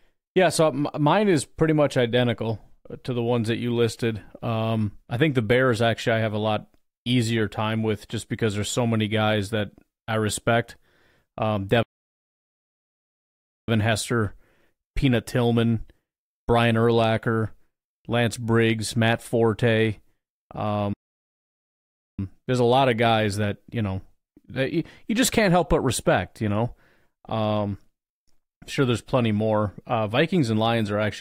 yeah, so m- mine is pretty much identical to the ones that you listed. Um, I think the Bears actually I have a lot easier time with just because there's so many guys that I respect. Um, Devin Hester, Peanut Tillman, Brian Urlacher, Lance Briggs, Matt Forte. Um, there's a lot of guys that you know you, you just can't help but respect, you know. Um, I'm sure there's plenty more. Uh, Vikings and Lions are actually